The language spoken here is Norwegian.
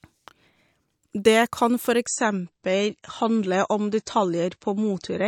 Det kan for eksempel handle om detaljer på motorer